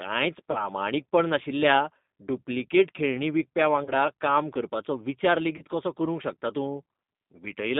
कांयच प्रामाणीकपण नाशिल्ल्या डुप्लिकेट खेळणीं विकप्यांवांगडा काम करपाचो विचार लेगीत कसो करूंक शकता तूं? विटयलें